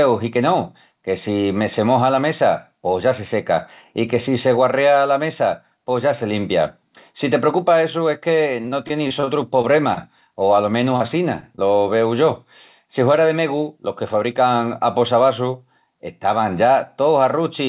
i que no, que si me se moja la mesa pos ya se seca, i que si se guarrea la mesa pos ya se limpia. Si te precupa essu es que no tienis sotrus pobremas, o alo menus assina lo veu yo. Si huera de megu los que fabrican aposavasus estavan ya tous a ruchi.